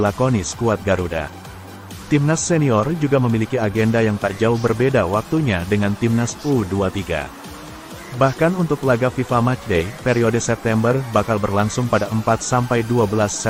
dilakoni skuad Garuda. Timnas senior juga memiliki agenda yang tak jauh berbeda waktunya dengan Timnas U23. Bahkan untuk laga FIFA Matchday, periode September bakal berlangsung pada 4-12